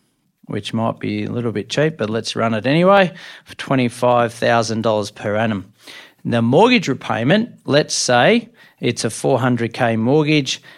which might be a little bit cheap, but let's run it anyway, for $25,000 per annum. The mortgage repayment, let's say it's a 400K mortgage